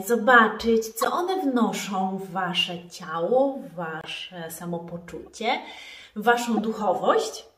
zobaczyć, co one wnoszą w wasze ciało, w wasze samopoczucie, w waszą duchowość.